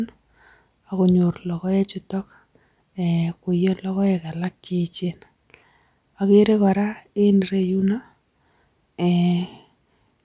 agonyor logoechuton koiiyo logoek alak che echen. Agere kora en ireyuno